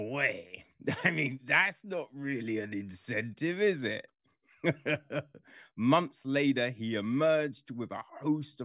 Boy, I mean, that's not really an incentive, is it? Months later, he emerged with a host